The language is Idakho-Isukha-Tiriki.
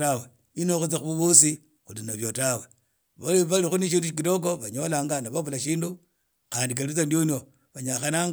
tawe ni khutsa khu bitsi khu nay o tawe bali khu na shintu kitogo banyola ni babula shintu khanti khali tsa ntiono banyakhananga